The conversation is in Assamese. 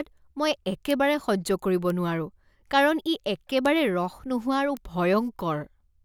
মই একেবাৰে সহ্য কৰিব নোৱাৰো কাৰণ ই একেবাৰে ৰস নোহোৱা আৰু ভয়ংকৰ।